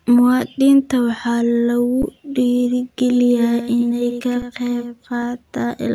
Muwaadiniinta waxaa lagu dhiirigelinayaa inay ka qaybqaataan